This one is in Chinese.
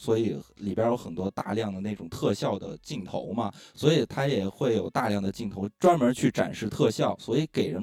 所以里边有很多大量的那种特效的镜头嘛，所以它也会有大量的镜头专门去展示特效，所以给人